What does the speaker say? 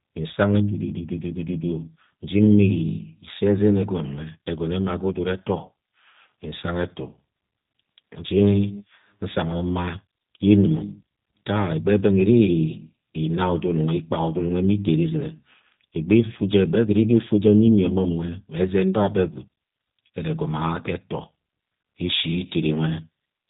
mi-nse anwe dudu du du du du-u nji mi ise ezan egot nwe egono ema sa ga udut eto mi-nsang etu nji nsang oma ye enugo, ntak egbe beng iri-i-i ina udut nwe ikpak udut nuse ma itene izine egbe egingo efu je ma imie mom nwe ma ezen babe gwud ere egoma-a eto eshire itere nwe